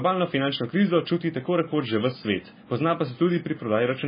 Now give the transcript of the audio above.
globalno finančno krizo čuti tako rekoč že ves svet, pozna pa se tudi pri prodaji